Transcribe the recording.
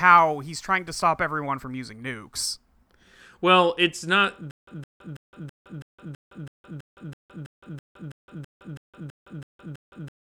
how he's trying to stop everyone from using nukes. Well, it's not